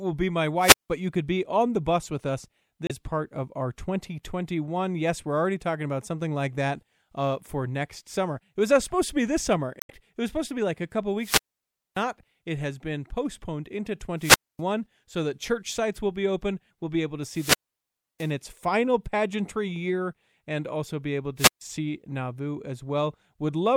will be my wife, but you could be on the bus with us. This part of our 2021. Yes, we're already talking about something like that uh, for next summer. It was uh, supposed to be this summer. In fact, it was supposed to be like a couple weeks not. It has been postponed into 2021 so that church sites will be open. We'll be able to its final pageantry year and also be able see Nauvoo as well. Would love